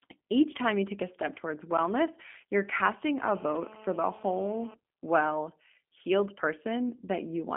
each time you take a step towards wellness, you're casting a vote for the whole, well, healed person that you want